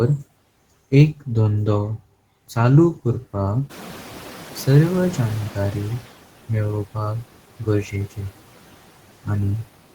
एक धोंडो चालू करपाक सर्व जानकारी मेलवप गरजेचे। आणि